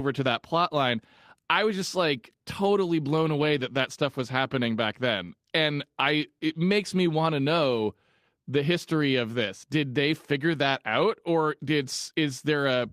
over to that plot line. I was just like totally blown away that that stuff was happening back then. And I it makes me want to know the history of this. Did they figure that out or did is there a